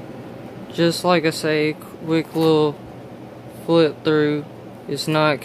just like I say, quick little flip through. It's not